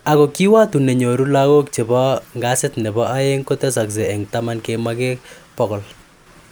Ako kiwato ne nyoru lakoko che bo ngasit ne bo aeng ko tesaksei eng taman kemakee bukol.